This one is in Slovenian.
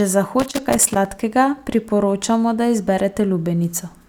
zahoče kaj sladkega, priporočamo, da izberete lubenico.